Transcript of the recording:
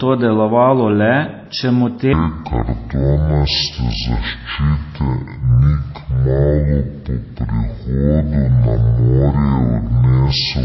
to delovalo le, če mu te kartonaste zaščite ni kmalu po prihodu na morje odnesel